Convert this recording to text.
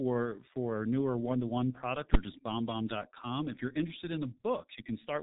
for for newer one-to-one product or just bombbomb.com. If you're interested in the book, you can start